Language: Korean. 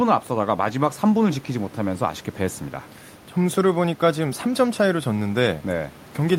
앞서다가 마지막 3분을 지키지 못하면서 아쉽게 패했습니다. 점수를 보니까 지금 3점 차이로 졌는데 네. 경기